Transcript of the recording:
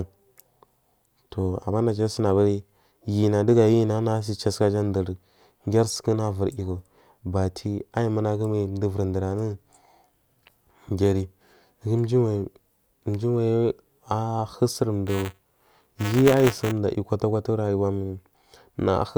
toh naja sun aburi yudigu yina ivur chu asuskaja grisuna dugumryina bati auyi munagu mai mdu ivuri duranun grri kuji mjiwayi ahur surmdu hi aiyi sur yu kwata kwata urayuwa mai nagu ahuri